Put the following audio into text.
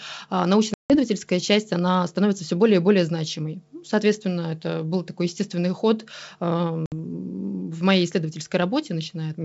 а, научно-исследовательская часть, она становится все более и более значимой. Ну, соответственно, это был такой естественный ход э, в моей исследовательской магистрской работе, начиная от